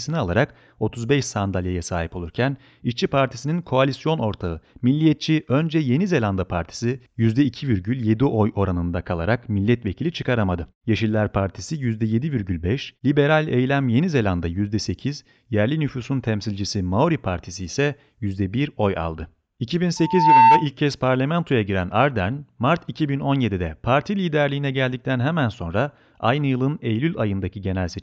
alarak 35 sandalyeye sahip olurken İşçi Partisi'nin koalisyon ortağı Milliyetçi Önce Yeni Zelanda Partisi %2,7 oy oranında kalarak milletvekili çıkaramadı. Yeşiller Partisi %7,5, Liberal Eylem Yeni Zelanda %8, yerli nüfusun temsilcisi Maori Partisi ise %1 oy aldı. 2008 yılında ilk kez parlamentoya giren Ardern, Mart 2017'de parti liderliğine geldikten hemen sonra aynı yılın Eylül ayındaki genel